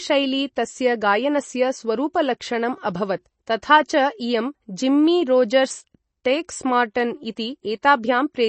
शैली तस्य गायनस्य स्वरूपलक्षणम् अभवत्, तथा च इयं जिम्मी रोजर्स्, टेक्स् मार्टन् इति एताभ्यां